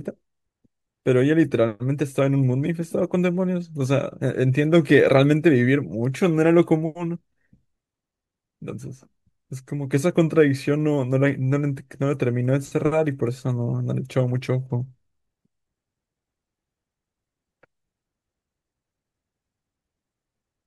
alta, pero ella literalmente estaba en un mundo infestado con demonios. O sea, e- entiendo que realmente vivir mucho no era lo común. Entonces, es como que esa contradicción no, no la, no la, ent- no la terminó de cerrar y por eso no, no le echó mucho ojo.